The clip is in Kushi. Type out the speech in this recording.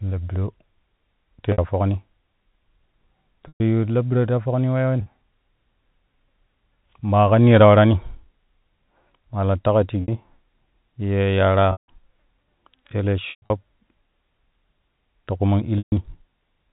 la biro ti ta fokni to ti yiu la biro ti ta foknii we ya wen? Maa ka niyo ta warani maa la taƙa shigi ye yaaraa ele shoƙob ta kuman illoni